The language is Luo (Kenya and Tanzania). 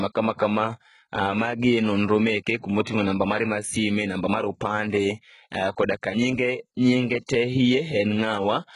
kama kama. Magi e nonro meke kama oting'o namba mare mar sime, namba mar opande, koda ka nyinge te hie en ng'awa,